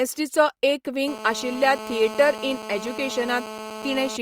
एनएसडीचो एक विंग आशिल्ल्या theatre in एज्युकेशनांत तिणें